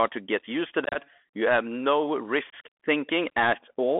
to get used to that. You have no risk thinking at all.